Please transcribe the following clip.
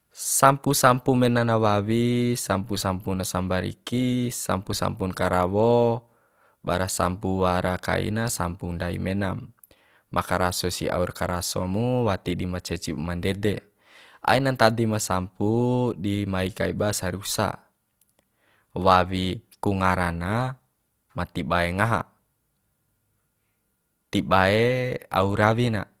Sampu sampu mena na wawi sampu sampu na sambariki sampu sampun karawo wara sampu wara kai na sampu ndai menam ma karaso si aur karaso mu wati di ma cecim ma ndede aina ntadi ma sampu di mai ka ba sarusa wawi ku ngara na wati bae ngaha ti bae au rawi na